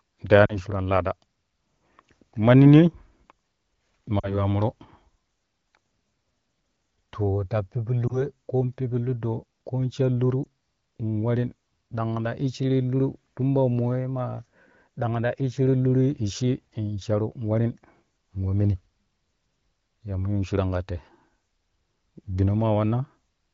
ta yaani shuran laada manni niyoi maa muro to ta pipillu we koo pipillu doo koo in shar luru in warin dang ta ishshiri luru tun ba moye maa dang ta ishshiru lurui ishshii in sharu in warim wa mini ya mo yuun shuran ko te bino maa wanna